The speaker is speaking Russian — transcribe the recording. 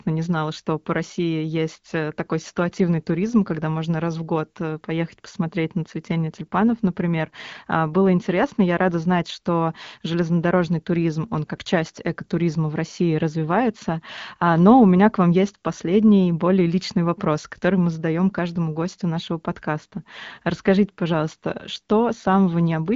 не знала, что по России есть э, такой ситуативный туризм, когда можно раз в год э, поехать посмотреть на цветение тюльпанов, например. А, было интересно. Я рада знать, что железнодорожный туризм, он как часть экотуризма в России развивается. А, но у меня к вам есть последний, более личный вопрос, который мы задаем каждому гостю нашего подкаста. Расскажите, пожалуйста, что самого необычного